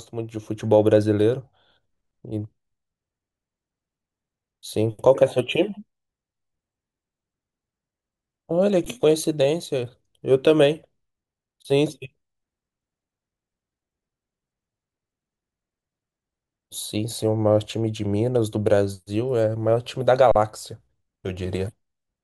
gosto muito de futebol brasileiro. E, sim. Qual que é seu time? Olha, que coincidência. Eu também. Sim, sim. Sim, sim, o maior time de Minas, do Brasil, é o maior time da galáxia, eu diria.